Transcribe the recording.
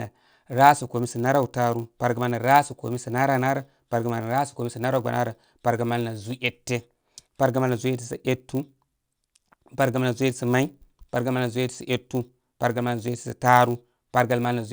nə' rarək sa kome sa naraw taaru, pargəl mal nə rarək sa kome sa naranarək, pargəl mal nə rarək sa kome sa narow gbanaarə, pargəl mal nə zūū ete. pargəl nə' zūū ete sa may, pargol mal nə zūū ete sa etu pargəl mal nə' zūū ete sa taaru, pargəl mal nə' zūū